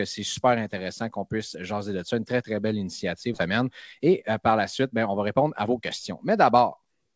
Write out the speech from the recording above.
c'est super intéressant qu'on puisse jaser de ça. Une très, très belle initiative. semaines. Et par la suite, ben, on va répondre à vos questions. Mais d'abord,